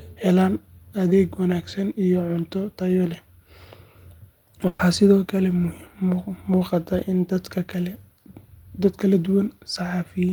helaan adeeg wanaagsan iyo cunto tayo leh. Waxaa sidoo kale muuqata in dadka kala duwan—saxaafiyiinta,